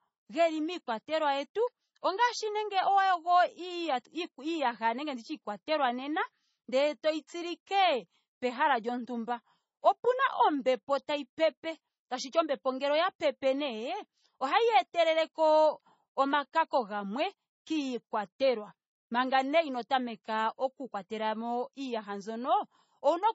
geli miikwatelwa yetu. ongaashi onenge owa yogo iiyaha nenge iikwatelwa nena. ndele taoyi tsikike pehala lyontumba opena ombepo tayi pepe. Tashiti ngele ombepo oya pepe nee ohayi eteleleko omakako gamwe kiikwatelwa. Manga inoo tameka oku kwatelamo iiyaha mbyono owuna